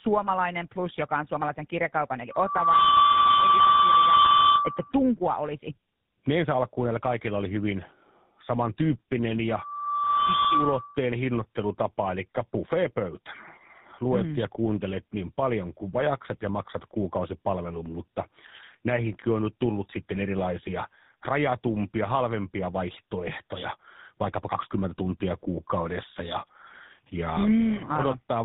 suomalainen Plus, joka on suomalaisen kirjakaupan eli Otavan. Sitten on Elisa-kirja, että tunkua olisi. Niin se alkuun näillä kaikilla oli hyvin samantyyppinen ja yksi ulotteen hinnoittelutapa, eli buffet-pöytä luet mm. ja kuuntelet niin paljon kuin vajakset ja maksat kuukausipalvelun, mutta näihinkin on nyt tullut sitten erilaisia rajatumpia, halvempia vaihtoehtoja, vaikkapa 20 tuntia kuukaudessa ja ja mm, odottaa